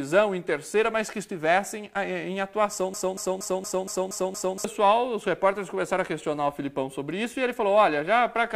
divisão, em terceira, mas que estivessem eh, em atuação no pessoal, os repórteres começaram a questionar o Filipão sobre isso e ele falou: "Olha, já para